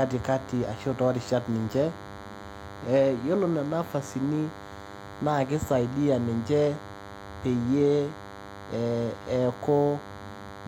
katikati ashu too rishat ninche. Eeeh yiolo nena nafasini naa keisaidia ninche peyie ee eeku